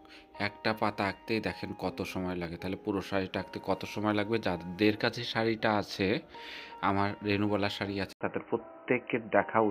একটা পাতা আঁকতেই দেখেন কত সময় লাগে তাহলে পুরো শাড়িটা আঁকতে কত সময় লাগবে যাদের কাছে শাড়িটা আছে আমার রেণুবালা শাড়ি আছে তাদের প্রত্যেকের দেখা